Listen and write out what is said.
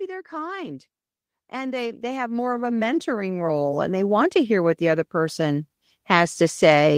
they're kind and they they have more of a mentoring role and they want to hear what the other person has to say